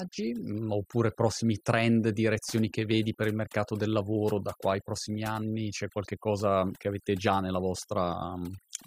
mm, oppure prossimi trend, direzioni che vedi per il mercato del lavoro da qua ai prossimi anni? C'è qualche cosa che avete già nella vostra uh,